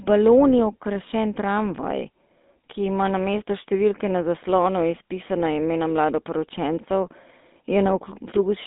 baloni okrašen tramvaj, ki ima namesto številke na zaslonu izpisana imena mladoporočencev, je navdušil